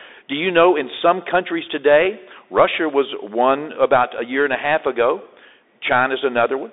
Do you know in some countries today, Russia was one about a year and a half ago, China's another one.